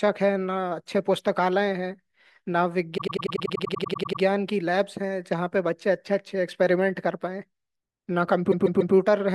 है ना अच्छे पुस्तकालय हैं ना विज्ञान की लैब्स हैं जहाँ पे बच्चे अच्छे अच्छे एक्सपेरिमेंट कर पाए ना कंप्यूटर